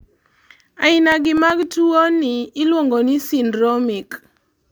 ainagi mag tuwoni iluongoni syndromic